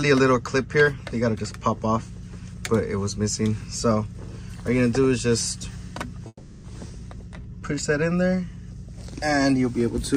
a little clip here. You gotta just pop off, but it was missing. So all you're gonna do is just push that in there and you'll be able to